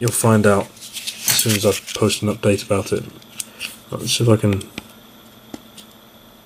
you'll find out as soon as I post an update about it. Let's see if I can.